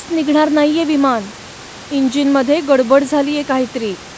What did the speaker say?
निघणार नाहीये विमान. इंजिनमध्ये गडबड झालीये काहीतरी.